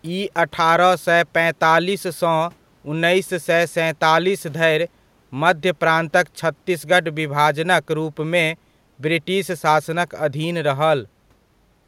ई अठारह सए पैंतालीस सँ उन्नैस सए सैंतालीस धरि मध्य प्रान्तक छत्तीसगढ़ विभाजनक रूपमे ब्रिटिश शासनक अधीन रहल।